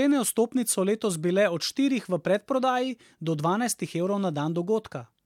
Cene vstopnic so letos bile od štirih v predprodaji do dvanajstih evrov na dan dogodka.